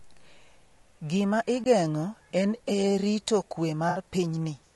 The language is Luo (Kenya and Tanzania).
Gima igeng’o en e rito kue mar pinyni.